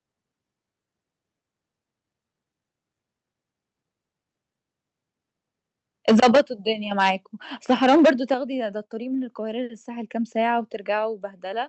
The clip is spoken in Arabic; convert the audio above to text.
ظبطوا الدنيا معاكم اصل حرام برضو تاخدي ده الطريق من القاهرة للساحل كام ساعة وترجعوا بهدلة